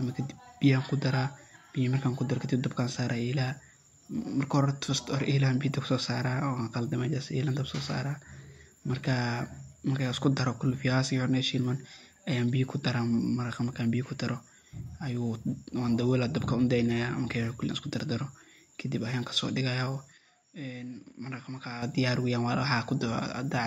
biyo ku dar, ilaa dabka saar. Marka la isku daro, ku rid dabka, u daa, daboole. Ilaa dabka ka soo dego way diyaar tahay. Haddii la